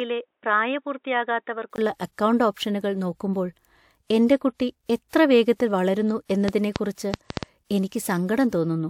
പ്രായപൂർത്തിയാകാത്തവർക്കുള്ള account ഓപ്‌ഷനുകൾ നോക്കുമ്പോൾ എന്‍റെ കുട്ടി എത്ര വേഗത്തിൽ വളരുന്നു എന്നതിനെക്കുറിച്ച് എനിക്ക് സങ്കടം തോന്നുന്നു.